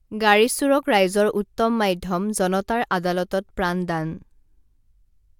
গাড়ীচোৰক ৰাইজৰ উত্তম মাধ্যম জনতাৰ আদালতত প্ৰাণদান